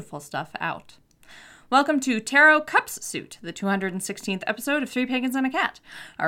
stuff out. Welcome to Tarot Cups Suit, the 216th episode of Three Pagans and a Cat. Our